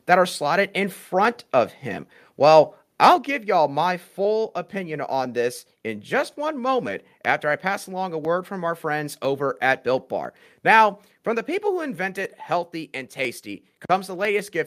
that are slotted in front of him? Well, I'll give y'all my full opinion on this in just one moment after I pass along a word from our friends over at Built Bar. Now, from the people who invented healthy and tasty comes the latest gift